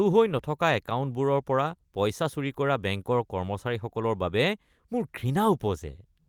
হৈ নথকা একাউণ্টবোৰৰ পৰা পইচা চুৰি কৰা বেংকৰ কৰ্মচাৰীসকলৰ বাবে মোৰ ঘৃণা উপজে।